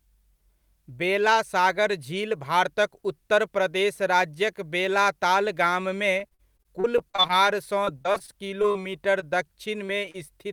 बेलासागर झील भारतक उत्तर प्रदेश राज्यक बेलाताल गाममे, कुलपहाड़सँ दस किलोमीटर दक्षिणमे स्थित